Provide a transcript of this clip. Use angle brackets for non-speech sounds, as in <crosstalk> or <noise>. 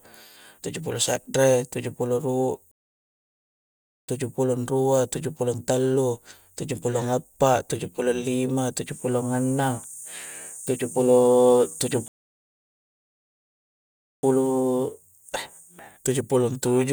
tuju pulong se're, tuju pulong rua, tuju pulong tallu, tuju pulong appa, tuju pulong lima tuju pulong annang, tuju pulo-tuju puluh <hesitation> tuju pulong tuju